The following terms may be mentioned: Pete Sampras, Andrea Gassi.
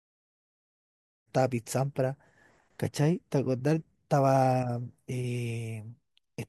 donde estaba Andrea Gassi, donde estaba Pete Sampras. ¿Cachai? ¿Te acordás? Estaba, eh,